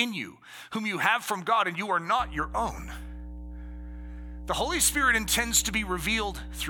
in you whom you have from God and you are not your own. The Holy Spirit intends to be revealed through